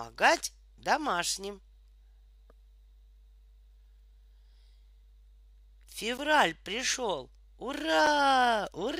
помогать домашним. Февраль пришел. Ура!